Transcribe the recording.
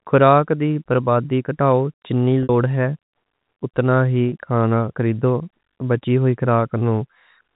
خوراک دی بربادی گھٹاؤ، جتنی لوڑ ہے اتنا ہی کھانا خریدو،